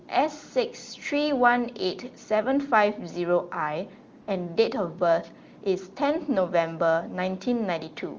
S six three one eight seven five zero I and date of birth is ten November nineteen ninety two